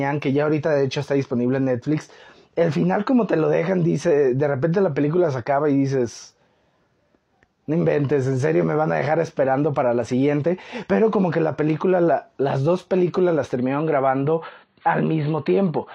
que ya ahorita de hecho está disponible en Netflix, el final como te lo dejan, dice, de repente la película se acaba y dices, no inventes, en serio me van a dejar esperando para la siguiente, pero como que la película, las dos películas las terminaron grabando al mismo tiempo.